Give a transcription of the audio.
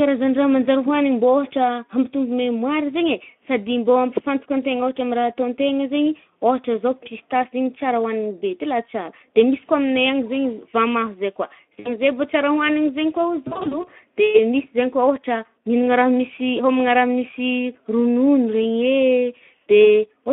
karazan-draha manjary ohanigny mbô ôhatra hampitombo mémoire zaigny e, sady mbô ampifantoka an-tegna ôhatra amy raha ataon-tegna zaigny ih. Ôhatra zao pistache zaigny tsara oanigny be dila tsara. De misy koà amigne agny zaigny vamaho zay koà, zay bô tsara oanigny zaigny koà ozy olo. De misy zaigny koà ôhatra minagna raha misy hômagna raha misy ronogno regny e, de